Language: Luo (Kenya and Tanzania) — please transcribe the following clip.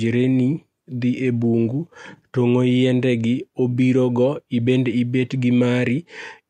japuonjreni dhi e bungu, tong'o yiendegi obirogo, ibende ibet gi mari